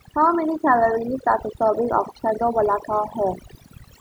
how many calories does a serving of Chendol Melaka have